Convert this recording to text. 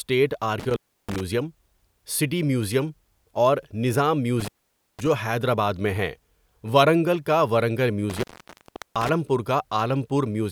state archaeology museum, city museum اور Nizam museum جو حیدرآباد میں ہیں، ورنگل کا ورنگل میوزیم عالم پور کا عالم پور میوزیم